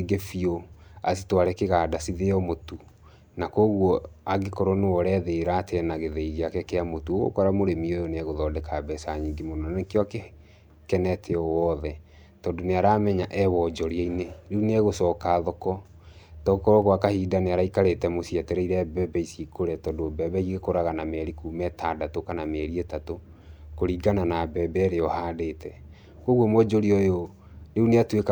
rĩngĩ biũ, acitware kĩganda cithĩo mũtu. Na kũguo angĩkorwo nĩwe ũrethĩĩra atĩ ena gĩthĩi gĩake kĩa mũtu, ũgũkora mũrĩmi ũyũ nĩ egũthondeka mbeca nyingĩ mũno. Na nĩkĩo agĩkenete ũũ wothe, tondũ nĩ aramenya ee wonjoria-inĩ. Rĩu nĩ egũcoka thoko. Tokorwo gwa kahinda nĩ araikarĩte gwa kahinda etereire mbembe ici ikũre, tondũ mbembe igĩkũraga na mĩeri kuuma ĩtandatũ kana kuuma mĩeri ĩtatũ, kũringana na mbembe ĩrĩa ũhandĩte. Kũguo mwonjoria ũyũ rĩu nĩ atuĩka